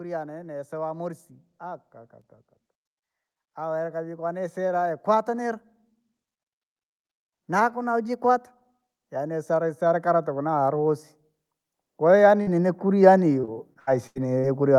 yaani isewa monisi, awekwa jika nasire kwata niira. Nakuna ujikwata! Yaani sinikera tamaa hani hoosi, kwahiyo yaani nini kuri yaani yoo aisee nii kuri haki ya